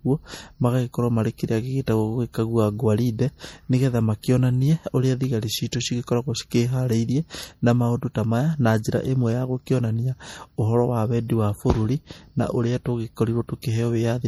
ũguo magagĩkorwo marĩ kĩrĩa gĩgĩtagwo gũgĩkagua ngwarinde nĩ getha makĩonanie ũrĩa thigari citũ cigĩkoragwo cikĩharĩirie na maũndũ ta maya. Na njĩra ĩmwe ya gũkĩonania ũhoro wa wendi wa bũrũri na ũrĩa twagĩkorirwo tũkĩheo wĩyathi